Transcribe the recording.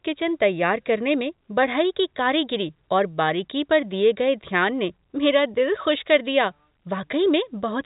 Kitchen तैयार करने में बढ़ई की कारीगरी और बारीकी पर दिए गए ध्यान ने मेरा दिल खुश कर दिया। वाकई में बहुत